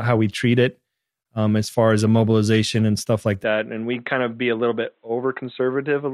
how we treat it um, as far as immobilization and stuff like that. And we kind of be a little bit over conservative a